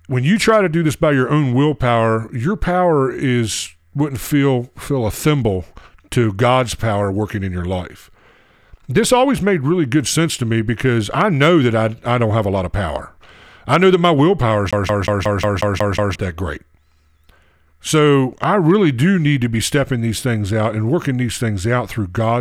when you try to do this by your own willpower, your power is wouldn't feel feel a thimble to God's power working in your life. This always made really good sense to me because I know that I, I don't have a lot of power. I know that my willpower is that great. So I really do need to be stepping these things out and working these things out through God's